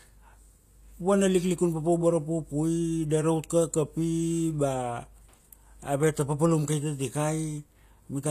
vana liklikun papa uboro pupui, da raut kakapi ba ave ta papalum kai ta tatikai, mita